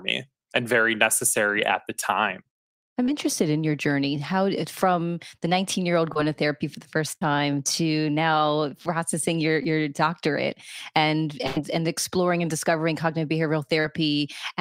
me and very necessary at the time i'm interested in your journey how from the 19 year old going to therapy for the first time to now processing your your doctorate and and and exploring and discovering cognitive behavioral therapy